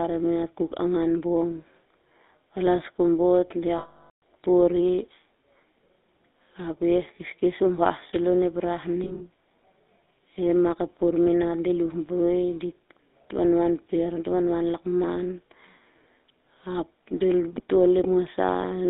kuk anguan bong. Palas kobot di di pori ap e keskes ubah saloh on ep rah ning. Del mak ep por minat del wanwan per on toh lakman. Ap del tol ep ngasa el